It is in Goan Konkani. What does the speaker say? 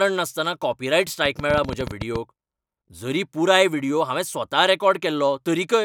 कारण नासतना कॉपीराइट स्ट्राइक मेळ्ळा म्हज्या व्हिडियोक. जरी पुराय व्हिडियो हांवें स्वता रेकॉर्ड केल्लो, तरीकय.